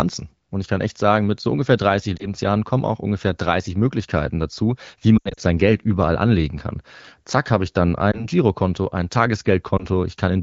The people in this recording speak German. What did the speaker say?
Finanzen. Und ich kann echt sagen, mit so ungefähr 30 Lebensjahren kommen auch ungefähr 30 Möglichkeiten dazu, wie man jetzt sein Geld überall anlegen kann. Zack, habe ich dann ein Girokonto, ein Tagesgeldkonto, ich kann in